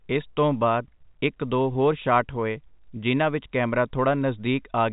ਇਸ ਤੋਂ ਬਾਅਦ ਇਕ-ਦੋ ਹੋਰ ਸ਼ਾਟ ਹੋਏ, ਜਿਨ੍ਹਾਂ ਵਿਚ ਕੈਮਰਾ ਥੋੜਾ ਨਜ਼ਦੀਕ ਆ